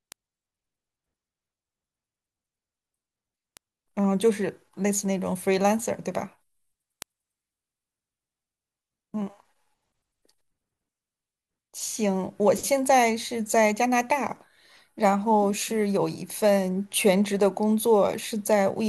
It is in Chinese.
嗯，就是类似那种 freelancer，对吧？嗯，行，我现在是在加拿大，然后是有一份全职的工作，是在物